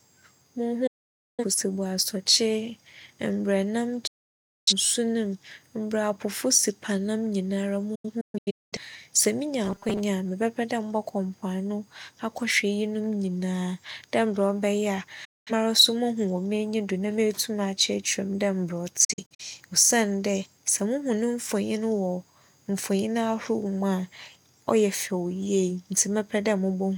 munnhu si bu asͻkye, mbrɛ ɛnam nsu no mu, mbrɛ apofo si pa nam nyinara munnhu bi da. Sɛ minya akwannya a mebɛpɛ dɛ mobͻkͻ mpoano akͻhwɛ iyinom nyinaa dɛ mbrɛ ͻbɛyɛ a mara so mohu wͻ m'enyi do na m'etum akyerɛkyerɛ mu dɛ mbrɛ ͻtse osiandɛ sɛ muhu no mfonyin wͻ mfonyin ahorow mu a, ͻyɛ fɛw yie ntsi mɛpɛ dɛ mubohu